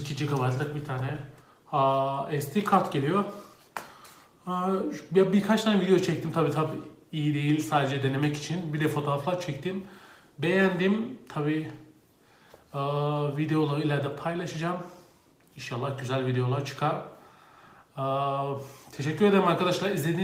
GB'lık bir tane SD kart geliyor. Ya birkaç tane video çektim tabii tabii iyi değil sadece denemek için. Bir de fotoğraflar çektim. Beğendim tabii ee, videolarıyla da paylaşacağım. İnşallah güzel videolar çıkar. Ee, teşekkür ederim arkadaşlar izlediğiniz